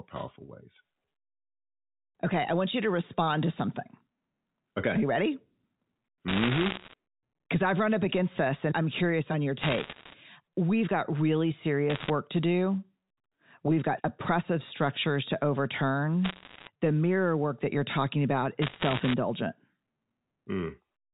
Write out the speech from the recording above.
powerful ways. Okay, I want you to respond to something. Okay. Are you ready? Mm-hmm. Because I've run up against this and I'm curious on your take. We've got really serious work to do. We've got oppressive structures to overturn. The mirror work that you're talking about is self indulgent. Mm,